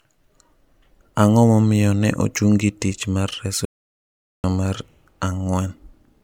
Ang'o momiyo ne ochungi tich mar reso mar Ang'wen?